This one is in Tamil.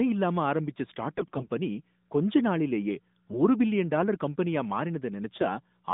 இல்லாம ஆரம்பிச்ச ஸ்டார்டப் கம்பெனி கொஞ்ச நாளிலேயே ஒரு பில்லியன் டாலர் கம்பெனியா மாறினதை நினைச்சா